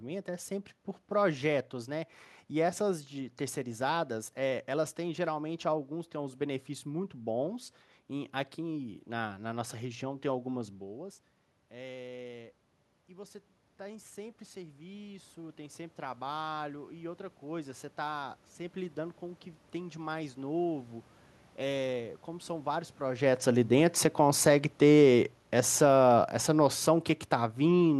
é sempre por projetos, né? E essas de terceirizadas, é, elas têm geralmente alguns têm uns benefícios muito bons. em- aqui na, na nossa região tem algumas boas. é, e você tem sempre serviço, tem sempre trabalho, e outra coisa, você está sempre lidando com o que tem de mais novo é, como são vários projetos ali dentro, você consegue ter essa, essa noção o que que tá vindo,